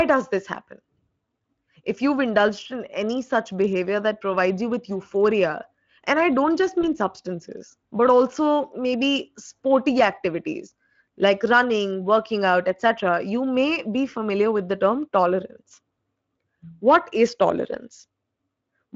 does this happen? If you've indulged in any such behavior that provides you with euphoria, and I don't just mean substances, but also maybe sporty activities like running, working out, etc., you may be familiar with the term tolerance. What is tolerance?